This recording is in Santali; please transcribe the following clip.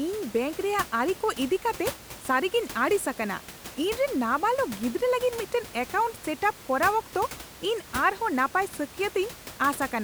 ᱤᱧ ᱵᱮᱝᱠ ᱨᱮᱭᱟᱜ ᱟᱹᱨᱤ ᱠᱚ ᱤᱫᱤ ᱠᱟᱛᱮ ᱥᱟᱹᱨᱤᱜᱤᱧ ᱟᱹᱲᱤᱥ ᱟᱠᱟᱱᱟ ᱾ ᱤᱧᱨᱮᱱ ᱱᱟᱵᱟᱞᱚᱠ ᱜᱤᱫᱽᱨᱟᱹ ᱞᱟᱹᱜᱤᱫ ᱢᱤᱫᱴᱟᱝ ᱮᱠᱟᱣᱩᱱᱴ ᱥᱮᱴᱼᱟᱯ ᱠᱚᱨᱟᱣ ᱚᱠᱛᱚ ᱤᱧ ᱟᱨᱦᱚᱸ ᱱᱟᱯᱟᱭ ᱥᱟᱹᱠᱭᱟᱹᱛ ᱤᱧ ᱟᱸᱥ ᱟᱠᱟᱱᱟ